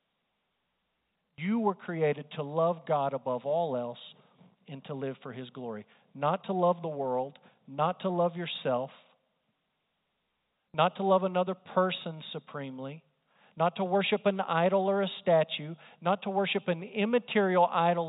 You were created to love God above all else and to live for His glory. Not to love the world, not to love yourself, not to love another person supremely, not to worship an idol or a statue, not to worship an immaterial idol